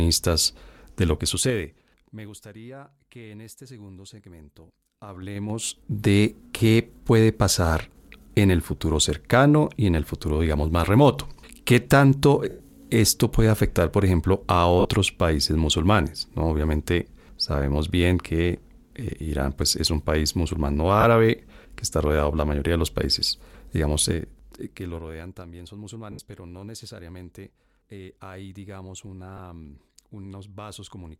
protagonistas de lo que sucede. Me gustaría que en este segundo segmento hablemos de qué puede pasar en el futuro cercano y en el futuro, digamos, más remoto. ¿Qué tanto esto puede afectar, por ejemplo, a otros países musulmanes? ¿No? Obviamente Sabemos bien que eh, Irán pues, es un país musulmán no árabe, que está rodeado la mayoría de los países, digamos, eh, eh, que lo rodean también son musulmanes, pero no necesariamente hay, digamos, una, mm, unos vasos